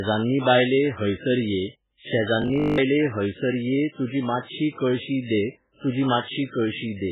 शेजान्नी बायले हय सर ये, शेजान्नी बायले हय सर ये तुजी मात्शी कळशी दे, तुजी मात्शी कळशी दे